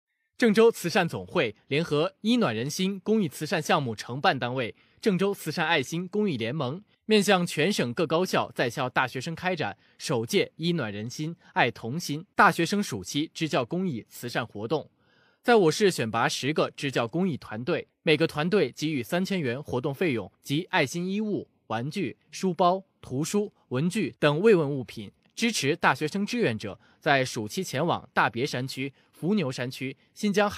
郑州慈善总会联合“一暖人心”公益慈善项目承办单位郑州慈善爱心公益联盟，面向全省各高校在校大学生开展首届“一暖人心爱童心”大学生暑期支教公益慈善活动。在我市选拔十个支教公益团队，每个团队给予三千元活动费用及爱心衣物、玩具、书包、图书、文具等慰问物品。支持大学生志愿者在暑期前往大别山区、伏牛山区、新疆